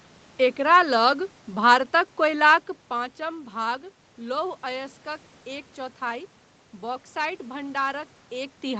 एकरा लग भारतक कोयलाक पाँचम भाग, लौह अयस्कक एक चौथाई, बॉक्साइट भण्डारक एक